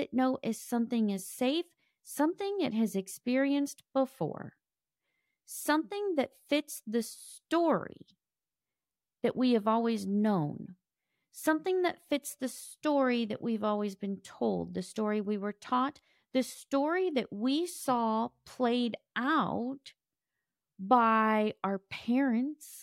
it know is something is safe? Something it has experienced before. Something that fits the story that we have always known. Something that fits the story that we've always been told, the story we were taught, the story that we saw played out by our parents,